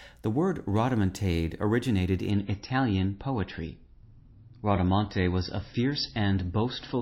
The word Rodomontade originated in Italian poetry. Rodomonte was a fierce and boastful